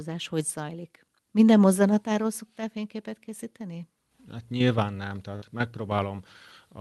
hogy zajlik? Minden mozzanatáról szoktál fényképet készíteni? Hát nyilván nem, tehát megpróbálom a,